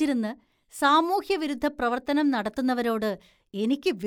ഒളിച്ചിരുന്ന് സാമൂഹ്യവിരുദ്ധ പ്രവര്‍ത്തനം നടത്തുന്നവരോട് എനിക്ക്